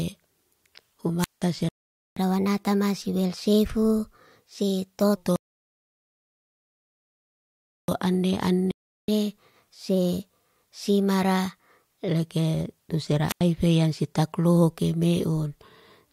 humata sirawanata masibel sifu, si toto ane ane se simara leke tusiraife yan sitakluhuk keme un.